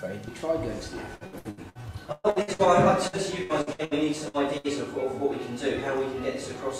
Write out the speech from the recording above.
afraid. You tried going to the FA already. I know, this is why I'd like to turn to you guys again. We need some ideas of, of what we can do, how we can get this across